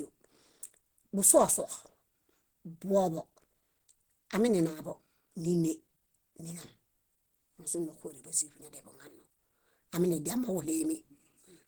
Busuoso, boḃo, amininaḃo níne nilem, mozuni nóxuere bázii buñaḃanuḃuŋano, aminidiamoġuɭimi.